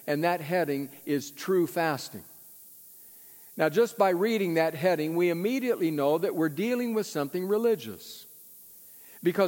and that heading is true fasting. Now, just by reading that heading, we immediately know that we're dealing with something religious. Because